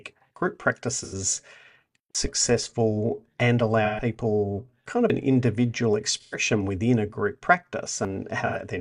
group practices successful and allow people kind of an individual expression within a group practice and how that then